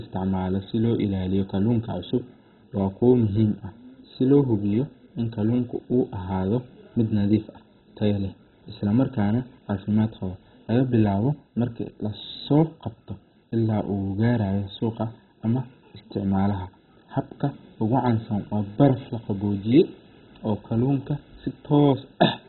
si lo ilaliyo kalunka xusub waa ku muhiim ah, si lo hubiyo in kalunku u ahado miid tayo leh cafimaad nah u qawo laga bilawo marki laso qabto, habka ogu tosan waa marki